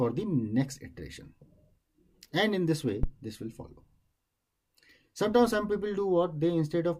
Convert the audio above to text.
for the next iteration and in this way this will follow sometimes some people do what they instead of